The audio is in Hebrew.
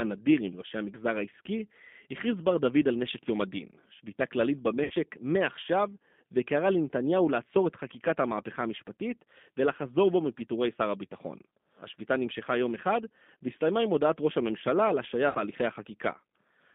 נדיר עם ראשי המגזר העסקי, הכריז בר דוד על נשק יום הדין, שביתה כללית במשק מעכשיו, וקרא לנתניהו לעצור את חקיקת המהפכה המשפטית ולחזור בו מפיטורי שר הביטחון. השביתה נמשכה יום אחד, והסתיימה עם הודעת ראש הממשלה על השעיית תהליכי החקיקה.